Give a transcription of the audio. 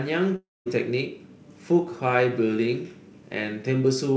Nanyang Polytechnic Fook Hai Building and Tembusu